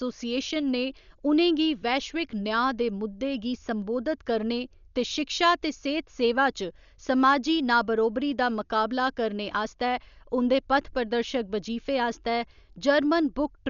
association ने उ'नें गी वैश्विक न्यांऽ दे मुद्दें गी संबोधत करने ते शिक्षा ते सेह्‌त सेवा च समाजी ना बरोबरी दा मकाबला करने आस्तै उं'दे पथप्रदर्शक बजीफे आस्तै जर्मन बुक